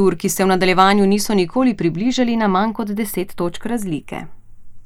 Turki se v nadaljevanju niso nikoli približali na manj kot deset točk razlike.